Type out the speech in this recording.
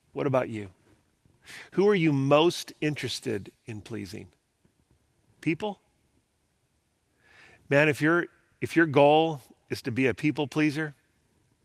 What about you? Who are you most interested in pleasing? People? Man, if your if your goal is to be a people pleaser,